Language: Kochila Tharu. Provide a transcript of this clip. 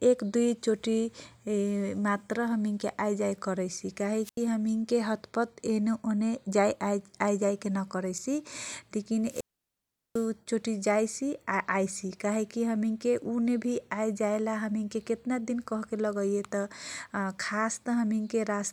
एक दुइ चोटी मात्र हमिन सब आए जाए करइसि काहेकी हमिन के हतपत एने ओने आएजाए के नकरसी । ये ने चोटी जाइसी, आइ के हमिन के उने कि आए जाएला हमिन के केतना ठिक कहके लगइए त खास त हमिनके रस्ता